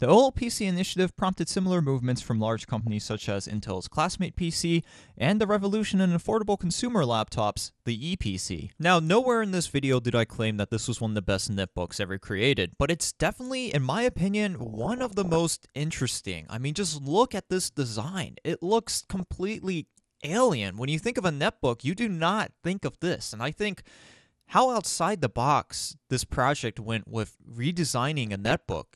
The OLPC initiative prompted similar movements from large companies such as Intel's Classmate PC and the revolution in affordable consumer laptops, the Eee PC. Now, nowhere in this video did I claim that this was one of the best netbooks ever created, but it's definitely, in my opinion, one of the most interesting. I mean, just look at this design it looks completely alien. When you think of a netbook, you do not think of this. And I think how outside the box this project went with redesigning a netbook